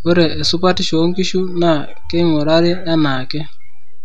ore esupatisho oo inkishu naa keing'urari enaake